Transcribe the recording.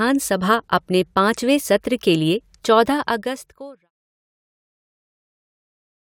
सभा अपने पाँचवें सत्र के लिए चौदह अगस्त को रात ग्यारह बजे नई दिल्ली के